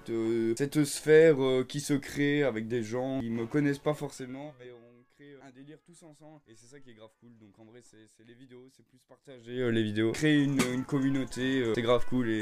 euh, cette sphère euh, qui se crée avec des gens qui me connaissent pas forcément et on crée un délire tous ensemble et c'est ça qui est grave cool. Donc en vrai c'est les vidéos, c'est plus partager les vidéos. Créer une, une communauté, c'est grave cool